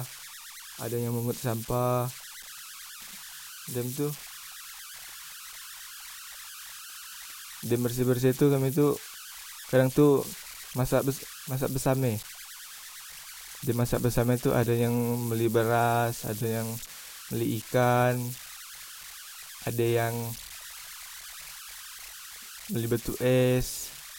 ado yang mungut sampah, dem tu dem berseh- berseh tu kami tu kadang tu masak, masak besame, dem masak besame tu ade yang beli beras, ade yang beli ikan, ade yang beli batu es,